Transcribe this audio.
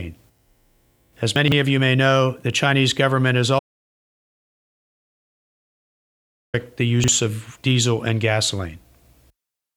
As many of you may know, the Chinese government is restrict the use of diesel and gasoline.